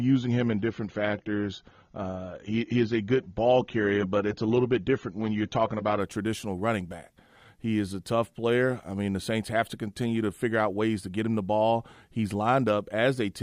using him in different factors. Uh, he, he is a good ball carrier, but it's a little bit different when you're talking about a traditional running back. He is a tough player. I mean, the Saints have to continue to figure out ways to get him the ball. He's lined up as a